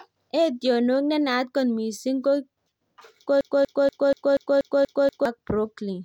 Etionotok nenaat kot mising ak Brooklyn